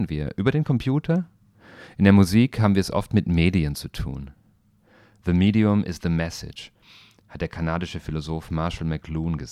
wir? Über den Computer? In der Musik haben wir es oft mit Medien zu tun. The medium is the message, hat der kanadische Philosoph Marshall McLuhan